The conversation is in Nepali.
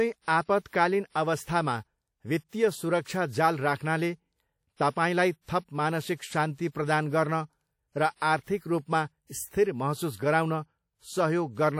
आपतकालीन अवस्थामा वित्तीय सुरक्षा जाल राख्नाले तपाईँलाई थप मानसिक शान्ति प्रदान गर्न र आर्थिक रूपमा स्थिर महसुस गराउन सहयोग गर्न